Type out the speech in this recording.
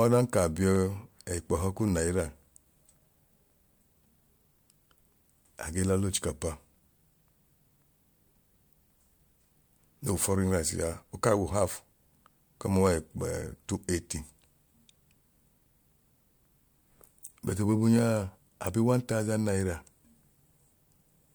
odan ka biyọọ ẹkpẹhọ k'unaira agee lọ l'ochikapa no wu foreign rice a oka w'uhaf ekọmaa owẹkpẹẹ 280 but oboobu nyaa abiyu one thousand naira